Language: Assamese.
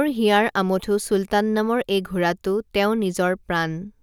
হিয়াৰ আমঠু চুলতান নামৰ এই ঘোঁৰাটো তেওঁ নিজৰ প্ৰাণ